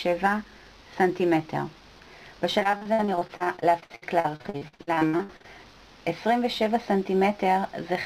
סנטימטר. בשלב הזה אני רוצה להפסיק להרחיב. למה? 27 סנטימטר זה